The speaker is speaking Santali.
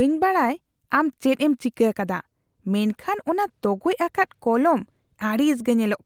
ᱵᱟᱹᱧ ᱵᱟᱰᱟᱭ ᱟᱢ ᱪᱮᱫ ᱮᱢ ᱪᱤᱠᱟᱹ ᱟᱠᱟᱫᱟ ᱢᱮᱱᱠᱷᱟᱱ ᱚᱱᱟ ᱛᱚᱜᱚᱡ ᱟᱠᱟᱫ ᱠᱚᱞᱚᱢ ᱟᱹᱲᱤᱥ ᱜᱮ ᱧᱮᱞᱚᱜ